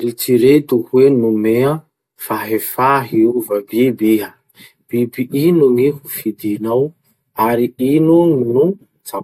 Eritsereto hoe nomea fahefà hiova biby iha. Biby ino gny ho fidinao, ary ino no